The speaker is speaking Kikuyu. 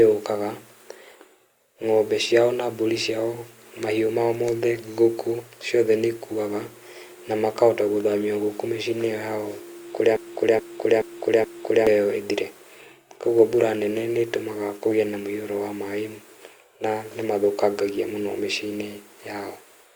yũkaga, ng'ombe ciao na mbũri ciao, mahiũ mao mothe, ngũkũ ciothe nĩ ikuaga, na makahota gũthamio gũkũ mĩciĩ-inĩ yao kũrĩa ĩyo ĩthire, koguo mbura nene nĩ ĩtũmaga kũgĩe na mũiyũro wa maĩ na nĩ mathũkangagia mũno mĩciĩ-inĩ yao.